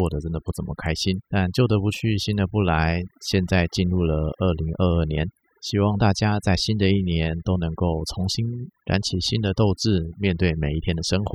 过得真的不怎么开心。但旧的不去，新的不来，现在进入了二零二二年，希望大家在新的一年都能够重新燃起新的斗志，面对每一天的生